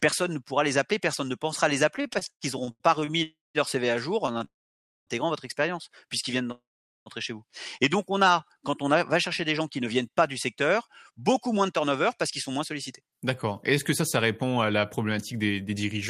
personne ne pourra les appeler, personne ne pensera les appeler parce qu'ils n'auront pas remis leur CV à jour en intégrant votre expérience, puisqu'ils viennent d'entrer chez vous. Et donc, on a, quand on va chercher des gens qui ne viennent pas du secteur, beaucoup moins de turnover parce qu'ils sont moins sollicités. D'accord. Et est-ce que ça, ça répond à la problématique des, dirigeants